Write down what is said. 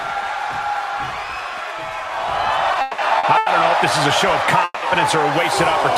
I don't know if this is a show of confidence or a wasted